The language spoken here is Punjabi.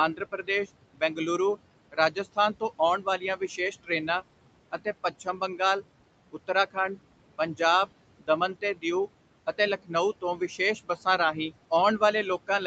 ਆਂਧਰ ਪ੍ਰਦੇਸ਼, ਬੰਗਲੁਰੂ ਰਾਜਸਥਾਨ ਤੋਂ ਆਉਣ ਵਾਲੀਆਂ ਵਿਸ਼ੇਸ਼ ਟ੍ਰੇਨਾਂ ਅਤੇ ਪੱਛਮ ਬੰਗਾਲ ਉੱਤਰਾਖੰਡ, ਪੰਜਾਬ, ਦਮਨ ਤੇ ਦੀਉ ਅਤੇ ਲਖਨਊ ਤੋਂ ਵਿਸ਼ੇਸ਼ ਬੱਸਾਂ ਰਾਹੀਂ ਆਉਣ ਵਾਲੇ ਲੋਕਾਂ ਲਈ